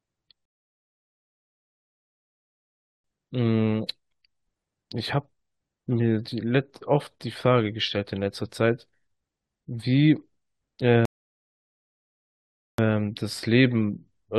Mm, Ich habe mir die, let- oft die Frage gestellt in letzter Zeit, wie ähm, das Leben,